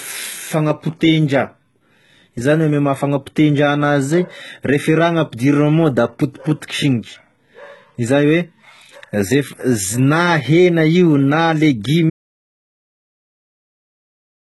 fa- fagnapotehin-draha, izany ame fagnapotehin-draha anazy zay, refa e raha gn'ampidirigny amign'ao da potipotiky singitry, izay oe zef- ze- na hena io na legioma